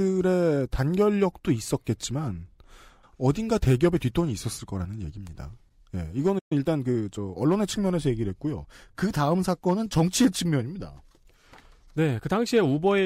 단결력도 있었겠지만, 어딘가 대기업의 뒷돈이 있었을 거라는 얘기입니다. 네, 이거는 일단 그저 언론의 측면에서 얘기를 했고요. 그 다음 사건은 정치의 측면입니다. 네, 그 당시에 우버의